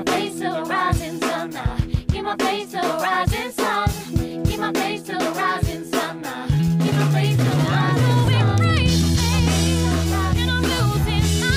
face to the rising sun.